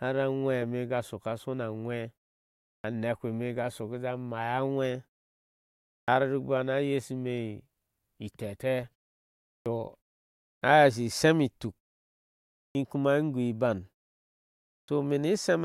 har a jwe eme ashoke a sona a ŋwe a nekpeme ka shoy a jee ajh mai aŋwee har a bana yeshi ime itete toh ai ashi ishem ituk ukama ingui iban, so ime ne sema